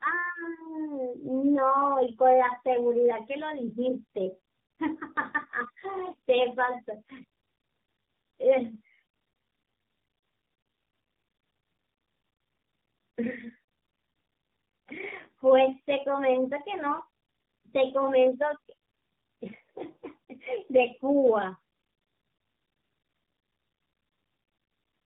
Ah, no, y con la seguridad que lo dijiste. Te pasó. Eh, Pues te comento que no. Te comento que- de Cuba.